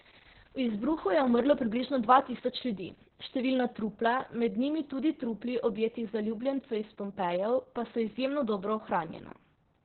V izbruhu je umrlo približno dva tisoč ljudi, številna trupla, med njimi tudi trupli objetih zaljubljencev iz Pompejev, pa so izjemno dobro ohranjena.